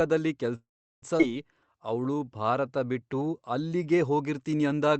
ಕೆಲ್ಸ ಅವ್ಳು ಭಾರತ ಬಿಟ್ಟು ಅಲ್ಲಿಗೇ ಹೋಗಿರ್ತೀನಿ ಅಂದಾಗ